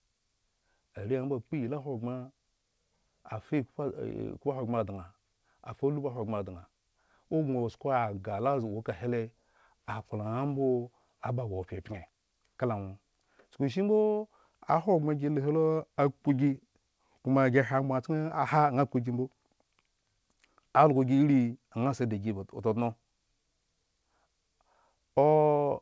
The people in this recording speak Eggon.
Arenyan mbo akpo iyhi ahogbren afa ekhpua ikhu ahogbren dŋa afaulbu ahogbren dŋa o gŋosko agah lawo eka hele, akpla ŋha mbo ba wo pyepy en kala ŋwo chukushimbo ahogbren gilu hilo akpo gi koma gi hre amgbaŋ chken ahan ŋha akpogi mbo, algogirii aŋha asi di ba tŋo tŋo.